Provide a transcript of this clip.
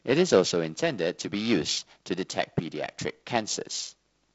it is also intended to be used to detect paediatric cancers